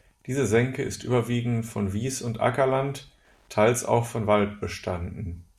Diese Senke ist überwiegend von Wies- und Ackerland, teils auch von Wald bestanden.